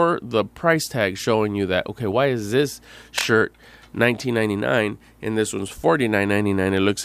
the price tag showing you that okay why is this shirt 19.99 and this one's 49.99 it looks